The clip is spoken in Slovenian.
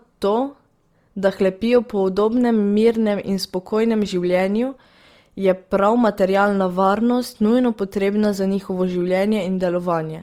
to, da hlepijo po udobnem, mirnem in spokojnem življenju, je prav materialna varnost nujno potrebna za njihovo življenje in delovanje.